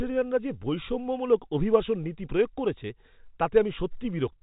অস্ট্রেলিয়ানরা যে বৈষম্যমূলক অভিবাসন নীতি প্রয়োগ করছে তাতে আমি সত্যিই বিরক্ত।